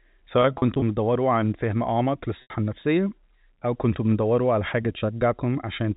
سواء كنتم بتدوروا عن فهم أعمق للصحة النفسية أو كنتم بتدوروا على حاجة تشجعكم عشان